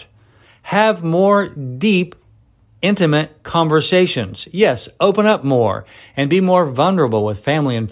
Have more deep, intimate conversations. Yes, open up more and be more vulnerable with family and